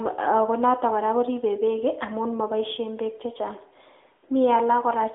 ako noton kora koribe beek komokiboisien beek chechang'. Mi alak kora